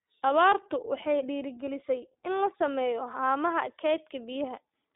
Abaartu waxay dhiirigelisay in la sameeyo haamaha kaydka biyaha.